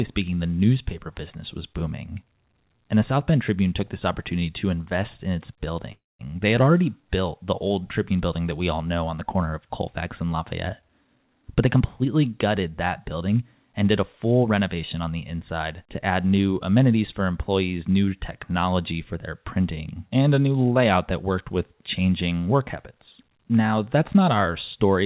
speaking, the newspaper business was booming. And the South Bend Tribune took this opportunity to invest in its building. They had already built the old Tribune building that we all know on the corner of Colfax and Lafayette. But they completely gutted that building and did a full renovation on the inside to add new amenities for employees, new technology for their printing, and a new layout that worked with changing work habits. Now, that's not our story